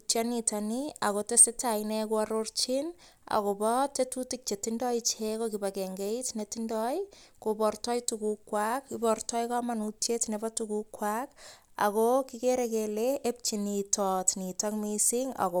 tetutionitoni akotesetai ine koarorchin, akobo tetutik che tindoi ichek ko kibakengeit netindoi kobortoi tukukwak, ibortoi kamanutiet nebo tukukwak, ako kikere kele epchin it toot nitok mising